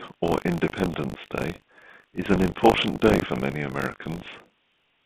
or Independence Day, is an important day for many Americans.